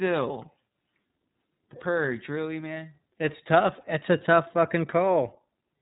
still, the purge really man. It's tough. It's a tough fucking call.